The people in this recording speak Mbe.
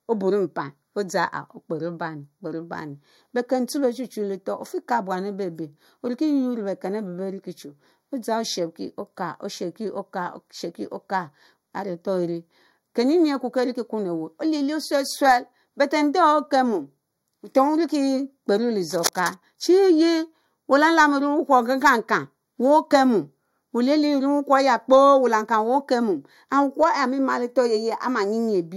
Obura mpann, beken to okpero bani okрост tsuch beth chry chu lé etor ofeh ka buan ebébé oriki yuor your le békén abeh benkichu Odza otchebreki oka otches Ki oka otchebki oká arétor Eri Keni nie akue ken rieki komleweh olich vien osuelsuel but ajeh Okeh mom butem burieki kpero ledzor oká chi eyehh wue dam- Lam erum wukovor kakakarh wel, okeh momn weh oich lich from wukwor eyakpor whereh okemom and wukwor ehh ehh ami ma lé tór eyehh yeh ama nyinyie ebie.